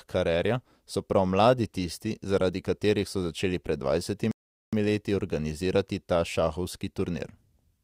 Karerja so prav mladi tisti, zaradi katerih so začeli pred dvajsetimi leti organizirati ta šahovski turnir.